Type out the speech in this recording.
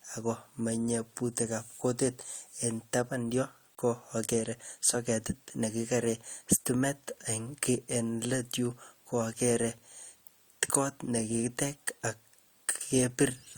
ako manyie butikab kutit. Eng taban yo, ko akere soketit ne kikere stimet eng let yu, ko akere kot ne kikitek ak kepir